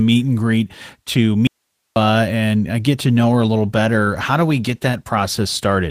meet and greet to meet Peppa and uh, get to know her a little better, how do we get that process started?